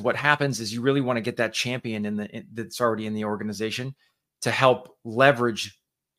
what happens is you really want to get that champion in the in, that's already in the organization to help leverage